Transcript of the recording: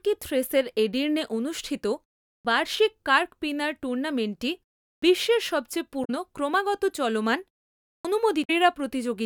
থ্রেসের Edirne অনুষ্ঠিত বার্ষিক Kirkpinar টুর্নামেন্টটি বিশ্বের সবচেয়ে পুরনো ক্রমাগত চলমান, অনুমোদিত ক্রীড়া প্রতিযোগিতা।